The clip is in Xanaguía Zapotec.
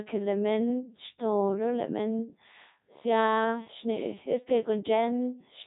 ke lëꞌ minn xtolo, lëꞌ minn sia xneꞌ ske guꞌn c̲h̲eꞌn